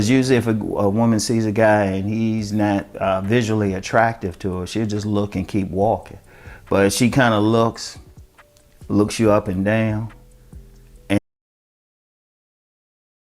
usually if a, a, woman sees a guy and he's not uh, visually attractive to her she'll just look and keep walking but she kind of looks looks you up and down and back